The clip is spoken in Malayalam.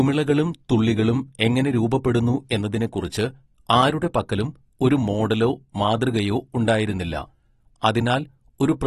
കുമിളകളും തുള്ളികളും എങ്ങനെ രൂപപ്പെടുന്നു എന്നതിനെക്കുറിച്ച് ആരുടെ പക്കലും ഒരു മോഡലോ മാതൃകയോ ഉണ്ടായിരുന്നില്ല, അതിനാൽ ഒരു